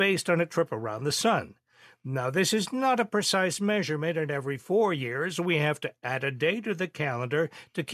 based on a trip around the sun. Now, this is not a precise measurement, and every four years we have to add a day to the calendar to